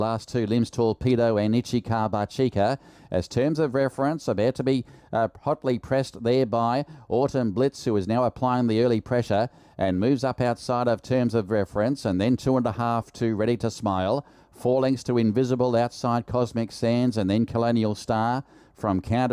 last two Lim's Torpedo and Ichikar as terms of reference about to be uh, hotly pressed there by Autumn Blitz who is now applying the early pressure and moves up outside of terms of reference and then two and a half to ready to smile four lengths to invisible outside cosmic sands and then colonial star from